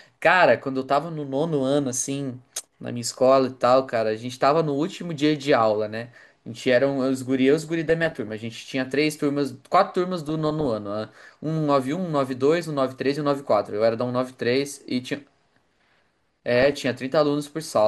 Cara, quando eu tava no nono ano, assim, na minha escola e tal, cara, a gente tava no último dia de aula, né? A gente era um- os guri, eu e os guri da minha turma. A gente tinha três turmas, quatro turmas do nono ano, né? 191, nove um, um nove dois, um nove três e 194. Eu era da um nove três e tinha. É, tinha 30 alunos por sala,